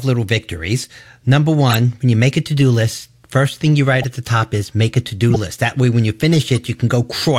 little victories, number one, when you make a to do list, first thing you write at the top is make a to do list. That way, when you finish it, you can go cross.